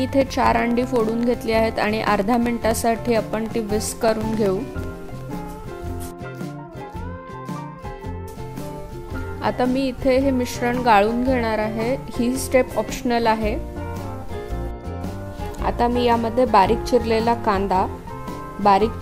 इथे चार अंडी फोडून घेतली आहेत आणि अर्धा मिनिटासाठी आपण ती विस्क करून घेऊ आता मी इथे हे मिश्रण गाळून घेणार आहे ही स्टेप ऑप्शनल आहे आता मी यामध्ये बारीक चिरलेला कांदा बारीक